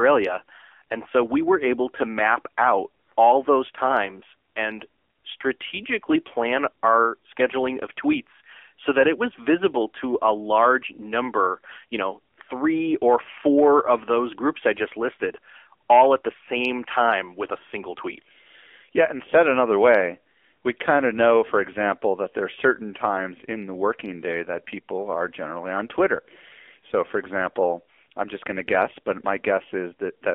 Australia. And so we were able to map out all those times and strategically plan our scheduling of tweets so that it was visible to a large number, you know, three or four of those groups I just listed, all at the same time with a single tweet. Yeah, and said another way, we kind of know, for example, that there are certain times in the working day that people are generally on Twitter. So, for example, I'm just going to guess, but my guess is that, that